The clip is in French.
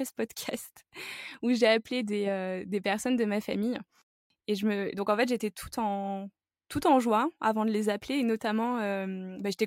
ce podcast, où j'ai appelé des, euh, des, personnes de ma famille. Et je me... Donc en fait j'étais tout en, tout en joie avant de les appeler et notamment euh, bah, j'étais